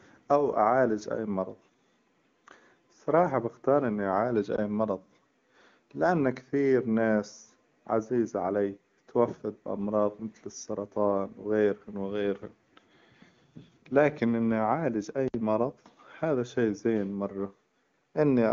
أو أعالج أي مرظ؟ صراحة باختار إني أعالج أي مرظ، لأن كثير ناس عزيزة علي توفت بأمراظ مثل السرطان وغيرهن وغيرهن، لكن إني أعالج أي مرظ هذا شي زين مرة، إني